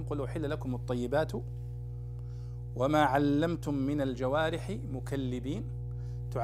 قل أحل لكم الطيبات وما علمتم من الجوارح مكلبين